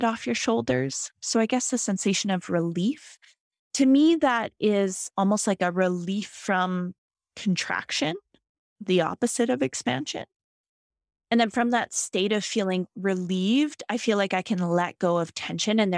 off your shoulders. So I guess the sensation of relief to me, that is almost like a relief from contraction, the opposite of expansion. And then from that state of feeling relieved, I feel like I can let go of tension and there